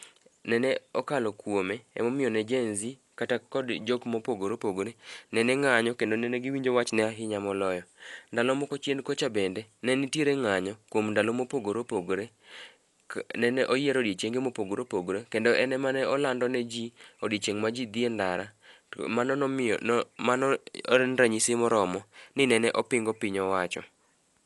nene okalo kuome emomiyo ne jenzi kata kod jok mopogore opogore nene ng'anyo kendo nene giwinjo wachne ahinya moloyo. Ndalo moko chien kucha bende, ne nitiere ng'anyo kuom ndalo mopogore opogore. Nene oyiero odiochieng'e mopogore opogore kendo en em ane olando neji odiochieng' ma ji dhi e ndara to mano en ranyisi moromo ni nene opingo piny owacho.